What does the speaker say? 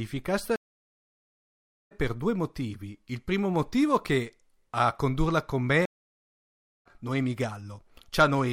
per due motivi. Il primo motivo è che a condurla con me Noemi Gallo. Ciao Noemi.